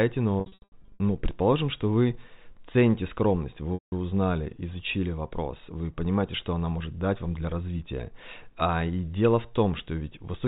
нос. Ну, предположим, что вы цените скромность, вы узнали, изучили вопрос, вы понимаете, что она может дать вам для развития. А и дело в том, что ведь высокий